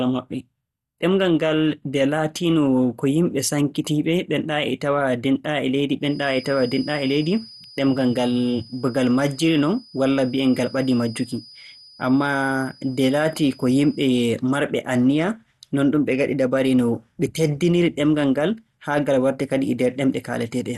maɓɓe. Ɗemngal ngal nde laatiino ko yimɓe sankitiiɓe, ɓenɗaa'e e tawee dinɗaa'e leydi ɓenɗaa'e e tawee dinɗaa'e leydi, ɗamngal ngal ba ngal majjiri non walla mbi'en ngal ɓadii majjuki. Ammaa nde laati ko yimɓe marɓe anniya, nonɗum ɓe ngaɗi dabare ɓe teddiniri ɗemngal ngal haa ngal warti kadi e nder ɗemɗe kaaleteeɗe